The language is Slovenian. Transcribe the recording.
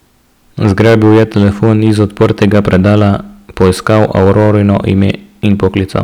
Zgrabil je telefon iz odprtega predala, poiskal Aurorino ime in poklical.